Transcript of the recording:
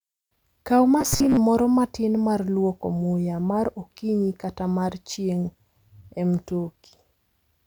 Kaw masin moro matin mar lwoko muya mar okinyi kata mar chieng' e mtoki.